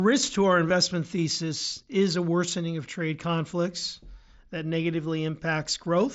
risk to our investment thesis is a worsening of trade conflicts that negatively impacts growth,